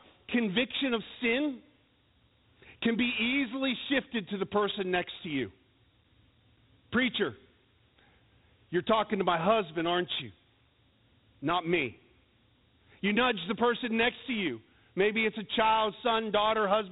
conviction of sin can be easily shifted to the person next to you. Preacher, you're talking to my husband, aren't you? Not me. You nudge the person next to you. Maybe it's a child, son, daughter, husband,